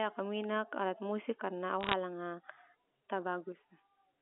akaminak alat musik karna au hala na tabagus fa.